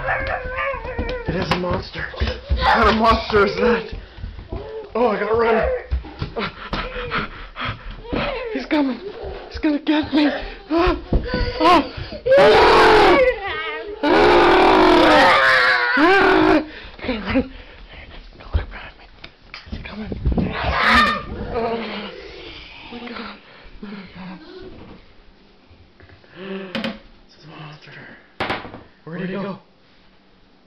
It is a monster. What kind of monster is that? Oh, I gotta run. He's coming. He's gonna get me. Oh. Oh. Oh. Come on. Oh my god. Oh my god. my god. It's a monster. Where'd he go?